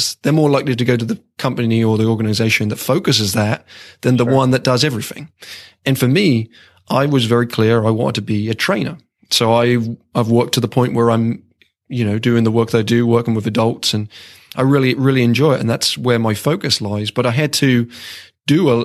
they're more likely to go to the company or the organization that focuses that than the sure. one that does everything. And for me, I was very clear I wanted to be a trainer. So I I've worked to the point where I'm, you know, doing the work that I do, working with adults and I really, really enjoy it. And that's where my focus lies. But I had to do a,